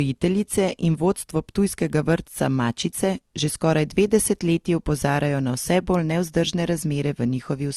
Vzgojiteljice in vodstvo ptujskega vrtca Mačice že skoraj dve desetletji opozarjajo na vse bolj nevzdržne razmere v njihovi